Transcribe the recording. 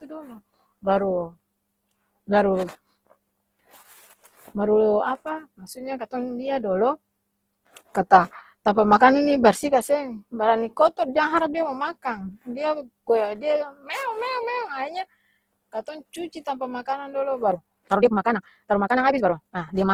tu dolo, baru. baru baru apa? Maksutnya katong lia dolo, kata tampa makanang ni barsi ka seng? Barani kotor, jang harap dia mo makang, dia dia-meong. meong meong. Ahi nya, katong cuci tampa makanang dolo baru, taru dia pung makanang, taru makanang abis baru haa dia makang.